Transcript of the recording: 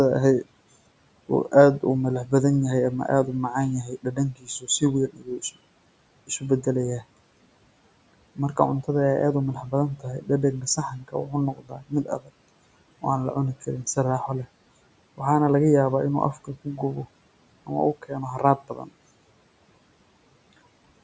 ahi uu aad u milix badan yahay ama aad u macaan yahay, dhadhankiisu si weyn ayuu isu beddelayaa. Marka cuntadu ay aad u milix badan tahay, dhadhanka saxanka wuxuu noqdaa mid adag oo aan la cunin karin si raaxo leh, waxaana laga yaabaa in uu afka ku gubo ama uu keeno harraad badan.